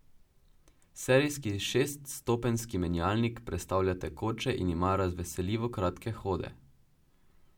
Serijski šeststopenjski menjalnik prestavlja tekoče in ima razveseljivo kratke hode.